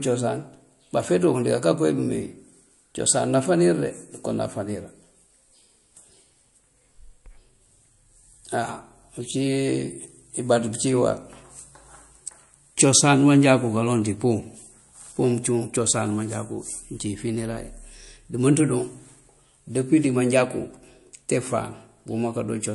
cosan bafeţ bukuŋ dikaka kowí bëmee wí. Cosan anáfánir de, dëko náfánir. Á ucí ibaţú pëcí iwar cosan manjakú kaloŋ dí púum, púum cúun cosan manjakú, uncí wí fineray. Dëmënţ duŋ dëpi dí manjakú te fáan bëwuma kado